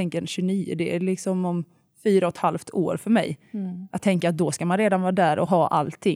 tänker 29, det är liksom om fyra och ett halvt år för mig. Mm. Att tänka att då ska man redan vara där och ha allting,